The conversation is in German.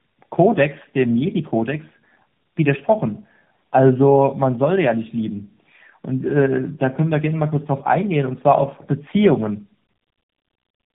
Kodex, dem Jedi-Kodex, widersprochen. Also man soll ja nicht lieben. Und äh, da können wir gerne mal kurz drauf eingehen, und zwar auf Beziehungen.